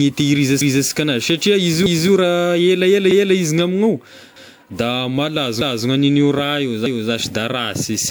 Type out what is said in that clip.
gn'hitehirizansika anazy satria izy io raha ela ela izy ny amignao da malazo ny hagnin'io raha io zashy da rasy sy